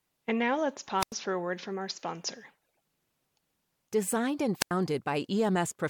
And now let's pause for a word from our sponsor. Designed and founded by EMS